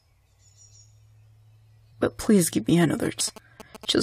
But please give me another chance. Just